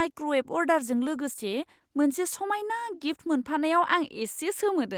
Microwave अर्डारजों लोगोसे मोनसे समायना गिफ्ट मोनफानायाव आं एसे सोमोदों!